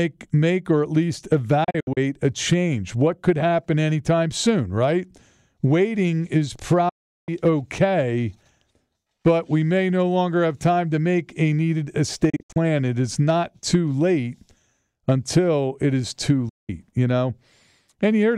make, make or at least evaluate a change. What could happen anytime soon, right? waiting is probably okay, but we may no longer have time to make a needed estate plan. It is not too late until it is too late, you know? And you hear